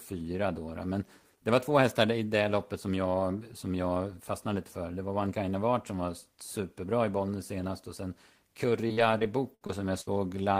4 då. då. Men det var två hästar i det loppet som jag, som jag fastnade lite för. Det var One Kind of Art som var superbra i Bollnäs senast och sen Kurrijari Boko som jag såg live